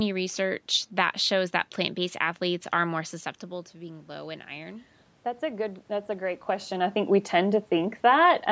research that shows that plant based athletes are more susceptible to being low in iron? That's a good, that's a great question. I think we tend to think that.